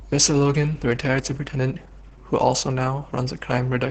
Mister Logan the retired superintendent who also now runs a crime reduction